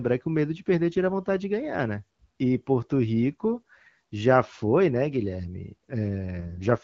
lembrar é que o medo de perder tira a vontade de ganhar, né? E Porto Rico já foi, né, Guilherme? É, já